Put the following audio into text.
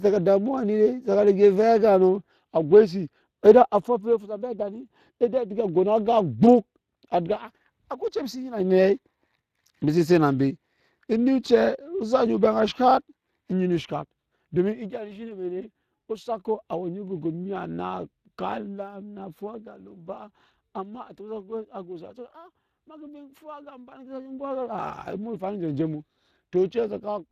saka damuwa ni we saka lege vɛp ambe ada ni oda ogyɔ gan aga ozap oni obeŋa eshat onyi ni a shat domi egya ni shine mene osakɔ awe onyi gorgomiya na kap elam na fu aga alum ba amma ena si fu aga emba nikin je gois mu fam ange enje mu to ocɛ saka